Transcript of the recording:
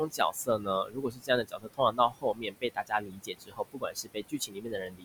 种角色呢，如果是这样的角色，通常到后面被大家理解之后，不管是被剧情里面的人理